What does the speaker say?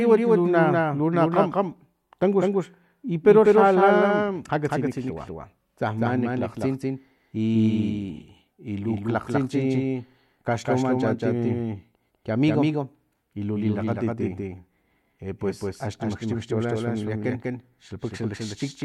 liwat nalu kgam tankux i pero lhala lha katsinik lhawa tsamani klakgtsin i luk lakgtsin chi kaxlhawama chatim e ki amigo i lu lilakgatit pues axni makxtim xtawilana xfamilia kan paks xalakxchik